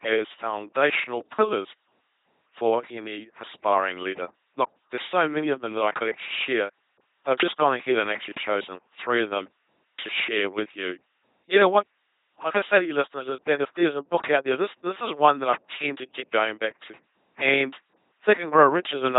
as foundational pillars for any aspiring leader. Look, there's so many of them that I could actually share, but I've just gone ahead and actually chosen three of them to share with you. You know what? I've got to say to you listeners is that if there's a book out there, this this is one that I tend to keep going back to. And Think and Grow Rich is another